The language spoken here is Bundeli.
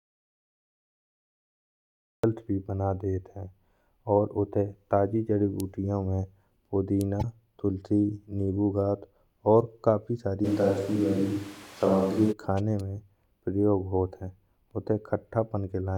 नूडल्स भी बना देत है और उते ताज़ी जड़ी बूटियों में पुदीना तुलसी निम्बुघाट और काफी सारी ताजी बड़ी सामग्री खाने में प्रयोग होत है। उते खट्टापन के